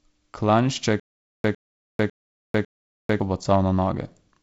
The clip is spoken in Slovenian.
Klajnšček skobacal na noge.